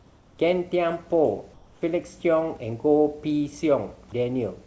Gan Thiam Poh Felix Cheong and Goh Pei Siong Daniel